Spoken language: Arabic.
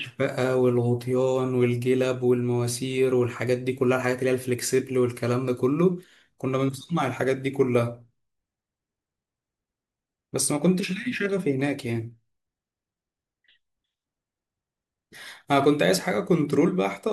بقى والغطيان والجلب والمواسير والحاجات دي كلها الحاجات اللي هي الفلكسبل والكلام ده كله كنا بنصنع الحاجات دي كلها بس ما كنتش لاقي شغف هناك يعني انا كنت عايز حاجه كنترول بحته